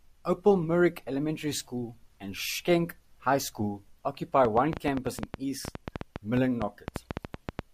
Opal Myrick Elementary School and Schenck High School occupy one campus in East Millinocket.